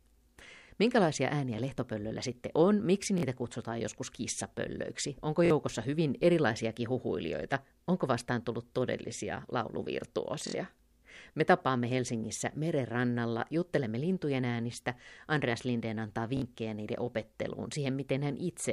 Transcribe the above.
Minkälaisia ääniä lehtopöllöllä sitten on? Miksi niitä kutsutaan joskus kissapöllöiksi? Onko joukossa hyvin erilaisiakin huhuilijoita? Onko vastaan tullut todellisia lauluvirtuoseja? Me tapaamme Helsingissä rannalla, juttelemme lintujen äänistä. Andreas Lindeen antaa vinkkejä niiden opetteluun, siihen miten hän itse